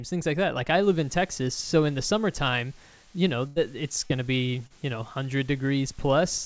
things like that. Like I live in Texas, so in the summertime, you know that it's going to be you know 100 degrees plus uh,